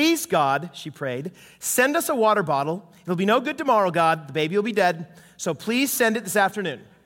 Please, God, she prayed, send us a water bottle. It'll be no good tomorrow, God. The baby will be dead. So please send it this afternoon.